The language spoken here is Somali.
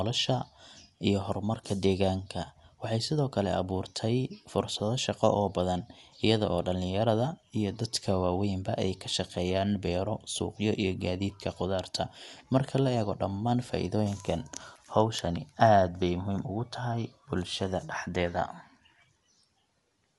nolosha iyo horumarka deegaanka. Waxay sidoo kale abuurtay fursado shaqo oo badan, iyada oo dhalinyarada iyo dadka waaweynba ay ka shaqeeyaan beero, suuqyo, iyo gaadiidka khudaarta. Marka la eego dhammaan faa’iidooyinkan, hawshani aad bay muhiim ugu tahay bulshada dhexdeeda.